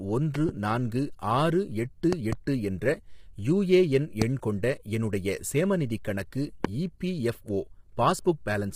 ஒன்று நான்கு ஆறு எட்டு எட்டு என்ற யுஎஎன் எண் கொண்ட என்னுடைய சேமநிதிக் கணக்கு இபிஎஃப்ஓ பாஸ்புக் பேலன்ஸை